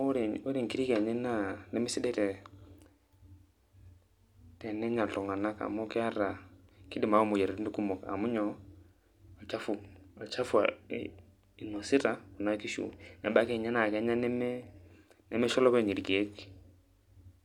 ore nkirik enye naa, nemesidai te tenenya iltung'anak amu ketaa kidim au moyiaritin kumok, amu nyoo, olchafu inosita kuna kishu. Nebaiki nye na kenya neme nimisho olopeny irkeek.